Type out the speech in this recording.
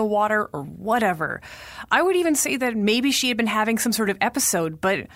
water or whatever. I would even say that maybe she had been having some sort of episode, but